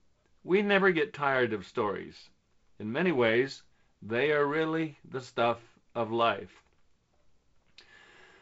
We never get tired of stories. In many ways, they are really the stuff of life.